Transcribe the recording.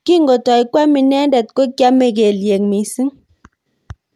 Kingotoi kwam inendet kokiamei kelyek mising.